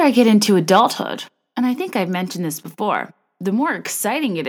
I get into adulthood, and I think I've mentioned this before, the more exciting it